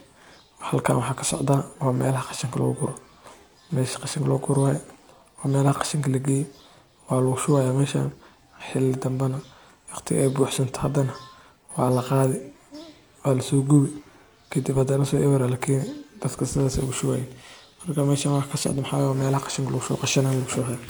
halkaas. Waxaa ka socdaa waa meelaha qashinka lagu guro, waa meelaha qashinka la geeyo oo lagu shubayo. Meeshaan xilli dambena marka ay buuxsanto waa la qodi, waa la soo gubi, kadibna asagoo abuur ah ayaa la keenaa. Dadkuna sidaas ayay ugu shubayaan. Marka meeshaan waxa ka socdo maxaa weeye? Waa meelaha qashinka lagu shubo.